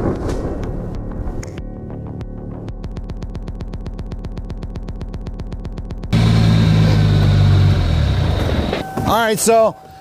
All right, so